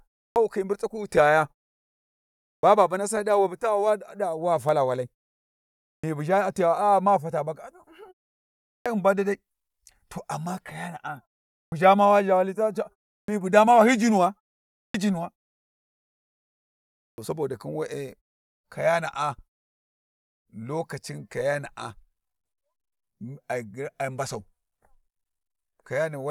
ba wu khiyi mburtsa kwi wu tighaya, ba babunasi a di wai bu tighawa a wa fala walai me buzha a tighawa aa ma fata ba dadai to amma kayana'a, wu zha ma wa zha sai yada bu damawa hyi jinu gha? Hyi jinu ghai? To saboda khin we'e kayana'a lokacin kayana'a ai mbasau kayani